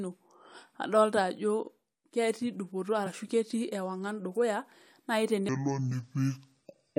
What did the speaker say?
Adolta ajo ketii dupoto arashu ketii ewang'an dukuya, nai l tenelo nipik